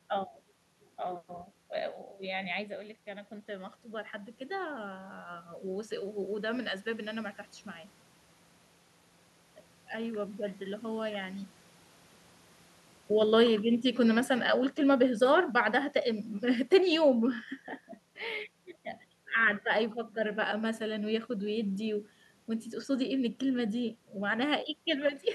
اه اه و- ويعني عايزة اقول لك انا كنت مخطوبة لحد كده وس- و- وده من اسباب ان انا ما ارتحتش معاه ايوه بجد اللي هو يعني والله يا بنتي كنا مثلا اقول كلمة بهزار بعدها ت- تاني يوم قعد بقى يفكر بقى مثلا وياخد ويدي و... وانتي تقصدي ايه من الكلمة دي ومعناها ايه الكلمة دي